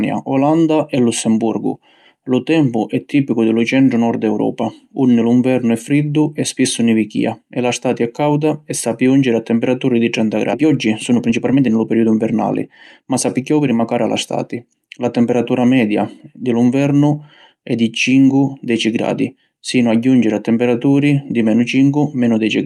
Olanda e Lussemburgu. Lu tempu è tipicu di lu centru/nord Europa unni lu nvernu è friddu e spissu nivichìa e la stati è cauda e sapi junciri a temperaturi di trenta gradi. pioggi sunnu principalmenti ni lu periodu nvernali ma sapi chioviri macari a la stati. La temperatura media di lu nvernu è di cincu - deci gradi sinu a junciri a temperaturi di menu cincu - menu deci